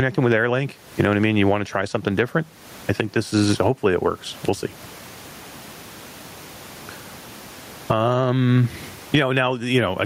connecting with AirLink, you know what I mean. You want to try something different. I think this is hopefully it works. We'll see. Um, you know, now you know